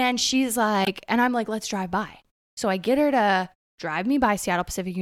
And she's like, and I'm like, let's drive by. So I get her to drive me by Seattle Pacific